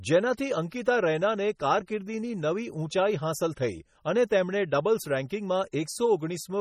જેનાથી અંકિતા રૈનાને કારકિર્દીની નવી ઊંચાઈ હાંસલ થઈ અને તેમણે ડબલ્સ રેન્કિંગમાં એકસો ઓગણીસમો